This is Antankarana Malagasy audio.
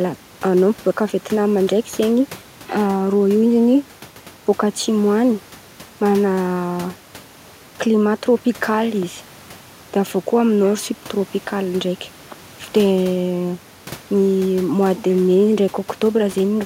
ah non bôkà Vietnam ndraiky zen̈y irô io zen̈y bôkà atsimo an̈y man̈anà klimà trôpikaly izy. Dia avy eo koà amin'ny Nord sibtrôpikaly ndraiky, dia ny moi deme ndraiky ôktôbra zen̈y